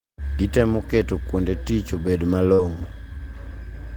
Gitemo keto kuonde tich obed malong`o